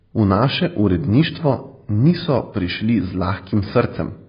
V naše uredništvo niso prišli z lahkim srcem.